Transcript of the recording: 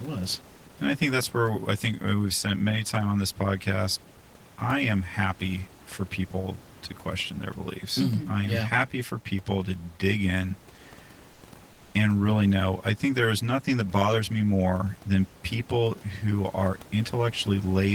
was? And I think that's where I think uh, we've spent many time on this podcast. I am happy for people to question their beliefs. Mm-hmm. I am yeah. happy for people to dig in and really know. I think there is nothing that bothers me more than people who are intellectually